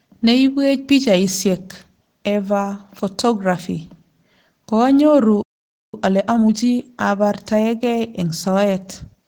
Ne ibwech pichaisyek ,Eva Photography "Koanyoru ole amuchi abartaegei eng soet